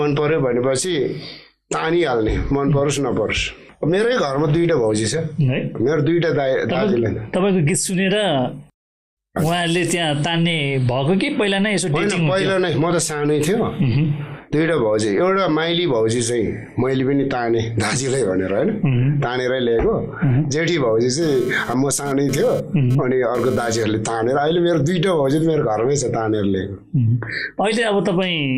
मन पऱ्यो भनेपछि तानिहाल्ने मन परोस् नपरोस् मेरै घरमा दुईवटा भाउजी छ मेरो दुईवटा दाइ दाजुलाई तपाईँको गीत सुनेर उहाँहरूले त्यहाँ तान्ने भएको कि पहिला नै यसो पहिला नै म त सानै थियो दुईवटा भाउजी एउटा माइली भाउजी चाहिँ मैले पनि ताने दाजुलाई भनेर होइन तानेरै ल्याएको जेठी भाउजी चाहिँ म सानै थियो अनि अर्को दाजुहरूले तानेर अहिले मेरो दुईवटा भाउजी त मेरो घरमै छ तानेर ल्याएको अहिले अब